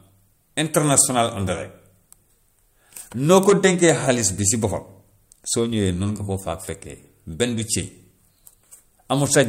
internantionale noo ko dénkee xaalis bi si boppam soo ñëwee noonu nga ko faa fekkee, benn du ci, amul sax